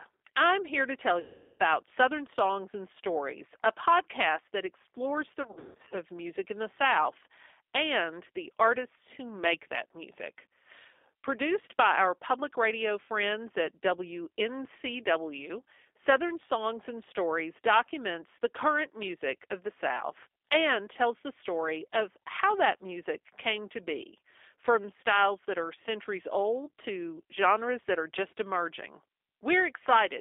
I'm here to tell about Southern Songs and Stories, a podcast that explores the roots of music in the South and the artists who make that music. Produced by our public radio friends at WNCW, Southern Songs and Stories documents the current music of the South and tells the story of how that music came to be, from styles that are centuries old to genres that are just emerging. We're excited